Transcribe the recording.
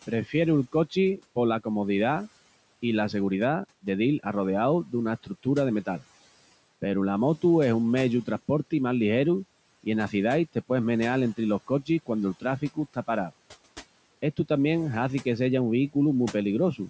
Prefieru'l cochi pola comodidá i la seguridá de dil arroedau duna estrutura de metal, peru l'amotu es un meyu trasporti más ligeru i enas cidais te pueis meneal entri los cochis quandu'l tráficu está parau, estu tamién hazi que seya un vículu mu peligrosu.